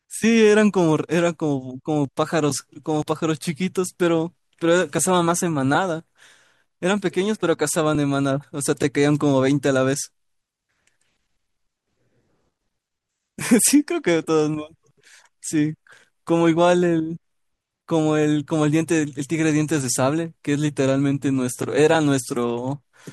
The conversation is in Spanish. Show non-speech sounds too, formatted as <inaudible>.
Sí, eran como, eran como, como pájaros, como pájaros chiquitos, pero, pero cazaban más en manada. Eran pequeños, pero cazaban en manada. O sea, te caían como 20 a la vez. <laughs> Sí, creo que de todos modos. Sí. Como igual el, como el, como el diente, el tigre de dientes de sable, que es literalmente nuestro, era nuestro.